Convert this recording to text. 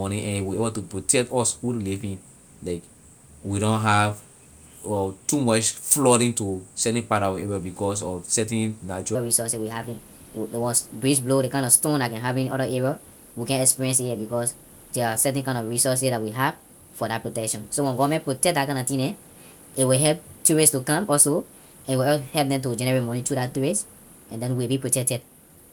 money and it will able to protect us who living like we don't have too much flooding to certain part of our area because of certian natural resources we having breeze blow ley kind na storm la can happen in other area we can't experience it here because there are certain kind na resources la we have for la protection so when government protect la kind na thing neh it will tourist to come also and a will help them to generate money through la tourist and then we will be protected.